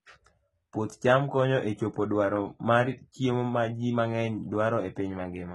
Puoth cham konyo e chopo dwaro mar chiemo ma ji mang'eny dwaro e piny mangima.